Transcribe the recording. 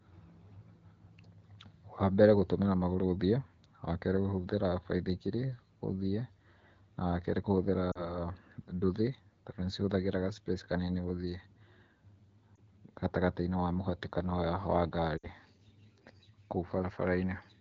Wa mbere gũtũmĩra magũrũ ũthiĩ, wa kerĩ gũhũthĩra baithikiri, ũthiĩ, na wa keri kũhũthĩra ah nduthi tondũ nicihũthagĩra ga space kanini gũthiĩ, gatagatĩ-inĩ wa mũhatĩkano wa ngari, kũu barabara-inĩ.